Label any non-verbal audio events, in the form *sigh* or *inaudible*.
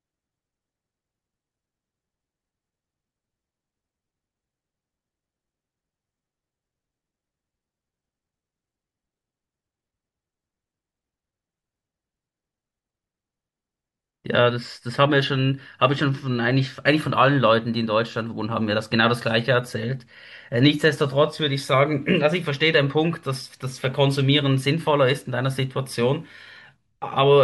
Ja, das, das haben wir schon, habe ich schon von eigentlich, eigentlich von allen Leuten, die in Deutschland wohnen, haben mir das genau das Gleiche erzählt. Äh, nichtsdestotrotz würde ich sagen, *clears throat* also ich verstehe deinen Punkt, dass das Verkonsumieren sinnvoller ist in deiner Situation. Aber